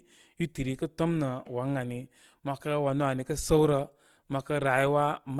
yutiri kə tomne wan ani. mə 'wakə wanə ari kə səw rə, mə kə raywa